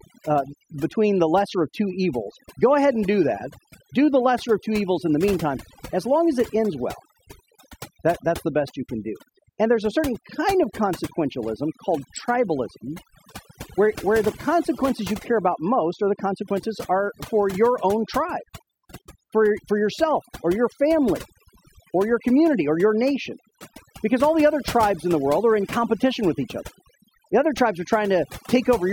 uh, between the lesser of two evils, go ahead and do that. Do the lesser of two evils in the meantime, as long as it ends well. That, that's the best you can do. And there's a certain kind of consequentialism called tribalism, where, where the consequences you care about most are the consequences are for your own tribe, for, for yourself or your family or your community or your nation. Because all the other tribes in the world are in competition with each other. The other tribes are trying to take over